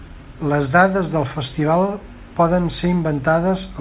Les dades del festival poden ser inventades